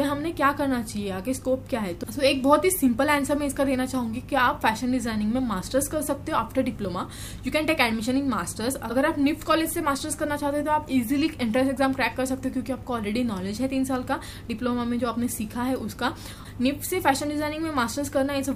हमने क्या करना चाहिए आगे स्कोप क्या है तो so, एक बहुत ही सिंपल आंसर मैं इसका देना चाहूँगी कि आप फैशन डिज़ाइनिंग में मास्टर्स कर सकते हो after diploma you can take admission in masters अगर आप निफ्ट कॉलेज से मास्टर्स करना चाहते हो तो आप इजिली एंट्रेंस एग्जाम क्रैक कर सकते हो क्योंकि आपको ऑलरेडी नॉलेज है तीन साल का डिप्लोमा में जो आपने सीखा है उसका निफ्ट से फैशन डिज़ाइनिंग में मास्टर्स करना इज अ